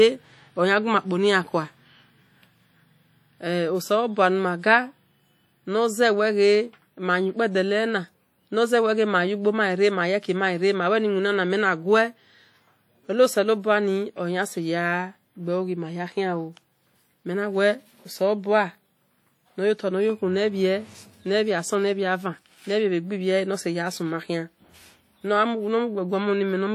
oyaqamakdeyakwa oselebua nimaqa mazeweamayipadalena ozewe maliquo maremayeki marere mawinana menaqua anselebuni onaseluwa noyota niyota navie niveasu nivaavn niveaqava noseya asumah aniuqa qomonime